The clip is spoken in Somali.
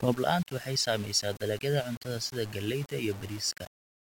Roob la'aantu waxay saamaysaa dalagyada cuntada sida galleyda iyo bariiska.